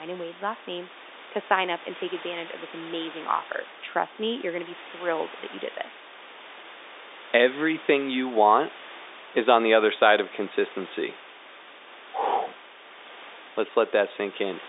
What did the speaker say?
and Wade's last name, to sign up and take advantage of this amazing offer. Trust me, you're going to be thrilled that you did this everything you want is on the other side of consistency. Whew. Let's let that sink in.